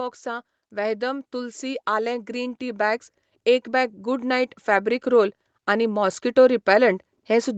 बॉक्सां वहदम तुलसी आलें ग्रीन टी बॅग्स, एक bag Good Knight fabric roll on mosquito repellent हें सुध्दां